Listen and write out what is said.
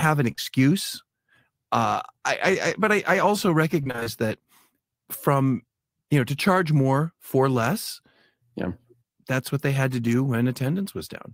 have an excuse. Uh, I, I, I but I, I also recognize that from you know to charge more for less. Yeah, that's what they had to do when attendance was down.